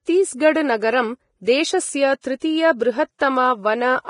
छत्तीसगढ नगरं देशस्य तृतीय बृहत्तम वन